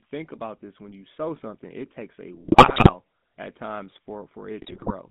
think about this, when you sow something, it takes a while at times for, for it to grow.